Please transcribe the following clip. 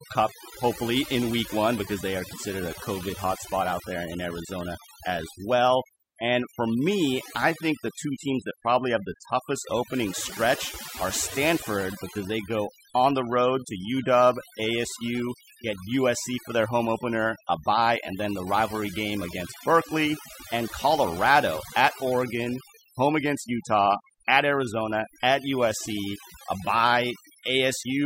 Cup, hopefully in week one because they are considered a COVID hotspot out there in Arizona as well. And for me, I think the two teams that probably have the toughest opening stretch are Stanford because they go on the road to UW, ASU, get USC for their home opener, a bye, and then the rivalry game against Berkeley, and Colorado at Oregon, home against Utah, at Arizona, at USC, a bye, ASU,